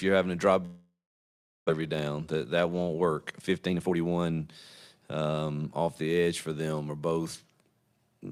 you're having to drop every down. That that won't work. 15 and 41 um, off the edge for them are both